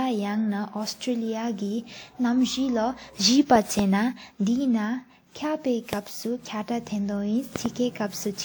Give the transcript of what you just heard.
ཨཱོསཊྲེལིཡ་གི་ནམ་ལ་ཡ་ནཱ་ཨཱོསཊྲེལིཡ་གི་ནམ་སེ། ལོ་བཞི་པ་ཆེ་ན་དེ་ན་ཁག་པའི་ཁབ་སུ། ཁ་ཐག་ཐེན་དོ་ཨིན་ཆེ་དཀའ་ཁབ་སུ་ཅི་གཏའ་དེན་སོ།